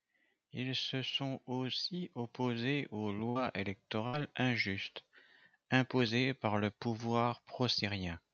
Ils se sont aussi opposés aux lois électorales injustes imposées par le pouvoir prosyrien.